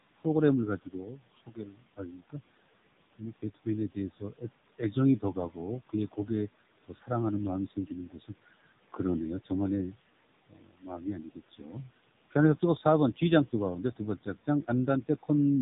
프로그램을 가지고 소개를 받으니까 정말 베토벤에 대해서 애, 정이더 가고 그의 곡에 더 사랑하는 마음이 생기는 것은 그러네요. 저만의 어, 마음이 아니겠죠. 피아노 협주곡 4번 G장조 가운데 두 번째 악장 안단테